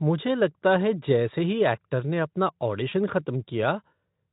मुझे लगता है जैसे ही ऐक्टर ने अपना ऑडिशन खत्म किया,